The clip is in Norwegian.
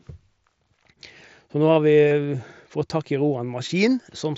Så nå har vi fått tak i Roan Maskin, som